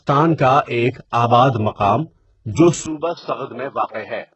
کا ایک آباد مقام جو صوبہ سغد میں واقع ہے.